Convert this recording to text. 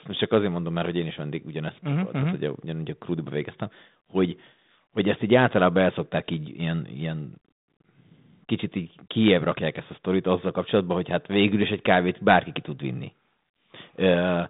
most csak azért mondom, mert hogy én is vendég ugyanezt, uh-huh, tehát mhm. hogy a, ugyanúgy a krúdiba végeztem, hogy, hogy ezt így általában elszokták így ilyen, ilyen kicsit így kiebb rakják ezt a sztorit azzal kapcsolatban, hogy hát végül is egy kávét bárki ki tud vinni.